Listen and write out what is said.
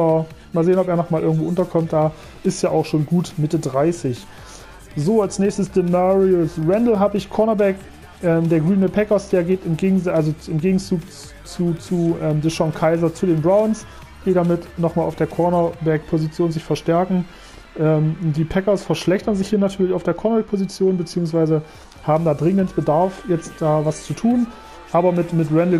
Mal sehen, ob er nochmal irgendwo unterkommt. Da ist ja auch schon gut Mitte 30. So, als nächstes Demarius Randall habe ich Cornerback ähm, der Green Bay Packers, der geht im, Gegens also im Gegenzug zu, zu ähm, Deshaun Kaiser zu den Browns, die damit nochmal auf der Cornerback-Position sich verstärken. Ähm, die Packers verschlechtern sich hier natürlich auf der Cornerback-Position, beziehungsweise haben da dringend Bedarf, jetzt da was zu tun. Aber mit, mit Randall